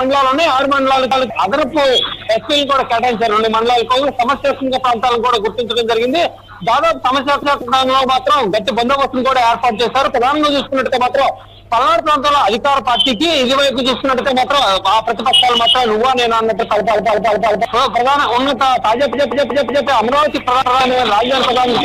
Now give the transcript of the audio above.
మండలాలు ఉన్నాయి ఆరు మండలాలకి అదనపు ఎస్పీలు కూడా కేటాయించారు రెండు మండలాలకు సమస్య ప్రాంతాలను కూడా గుర్తించడం జరిగింది దాదాపు సమస్య మాత్రం గట్టి బందోబస్తును కూడా ఏర్పాటు చేశారు ప్రధానంగా చూసుకున్నట్టు మాత్రం పల్నాడు ప్రాంతంలో అధికార పార్టీకి ఇదివైపు చూసుకున్నట్టు మాత్రం ఆ ప్రతిపక్షాలు మాత్రం నువ్వా నేను అన్నట్టు కనపడుతున్నారు ప్రధాన ఉన్నత తాజా పరిణామాలు చూసుకున్నట్టు అమరావతి ప్రధాన కేంద్రం రాజధాని ప్రధాన